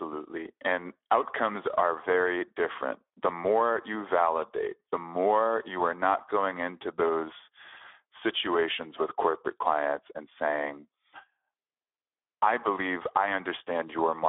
absolutely. And outcomes are very different. The more you validate, the more you are not going into those situations with corporate clients and saying, I believe I understand your